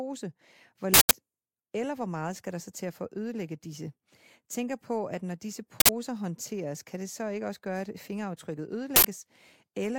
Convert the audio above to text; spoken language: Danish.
pose. Hvor lidt eller hvor meget skal der så til at få ødelægge disse? Tænker på, at når disse poser håndteres, kan det så ikke også gøre, at fingeraftrykket ødelægges? Eller